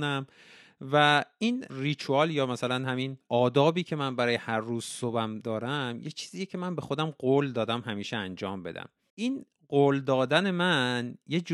و این ریچوال یا مثلا همین آدابی که من برای هر روز صبحم دارم یه چیزیه که من به خودم قول دادم همیشه انجام بدم این قول دادن من یه